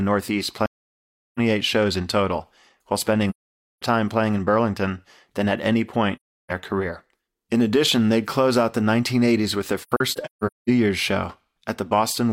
Northeast, playing 128 shows in total, while spending time playing in Burlington than at any point their career. In addition, they'd close out the 1980s with their first ever New Year's show at the Boston